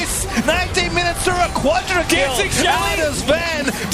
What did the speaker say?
ace. 19 minutes through a quadra kill. Dancing Zven.